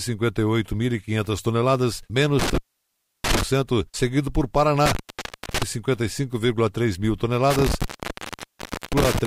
258.500 toneladas, menos 3,1%, seguido por Paraná, 155,3 mil toneladas, 20,3%.